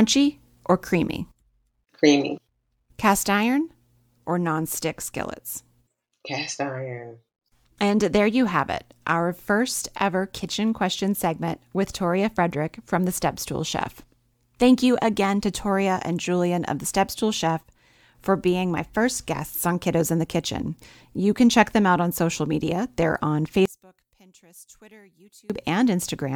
Crunchy or creamy? Creamy. Cast iron or non-stick skillets? Cast iron. And there you have it, our first ever kitchen question segment with Toria Frederick from the Stepstool Chef. Thank you again to Toria and Julian of the Stepstool Chef for being my first guests on Kiddos in the Kitchen. You can check them out on social media. They're on Facebook, Pinterest, Twitter, YouTube, and Instagram.